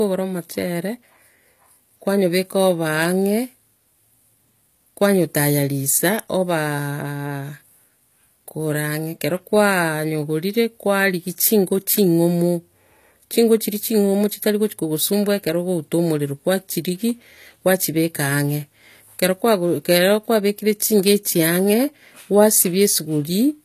okogora omochere, kwanyobeka obe ang'e, kwanyotayarisa obe kore ang'e. Ekero kwanyogorire, kwarigia chinko nching'omo, chinko chiri ching'omo chitari gochia kogosumbua ekero ogouta omorero kwachirigia, kwachibeka ang'e. Ekero kwago- ekero kwabekire chinko echi ang'e, kwasibia esuguria,